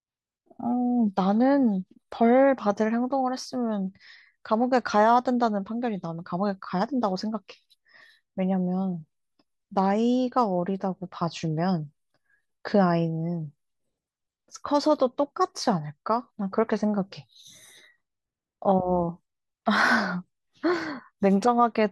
어, 나는 벌 받을 행동을 했으면 감옥에 가야 된다는 판결이 나오면 감옥에 가야 된다고 생각해. 왜냐면 나이가 어리다고 봐주면 그 아이는 커서도 똑같지 않을까? 난 그렇게 생각해. 어, 냉정하게